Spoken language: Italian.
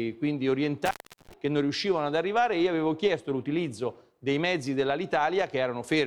quindi orientali, che non riuscivano ad arrivare. e Io avevo chiesto l'utilizzo dei mezzi dell'Alitalia che erano fermi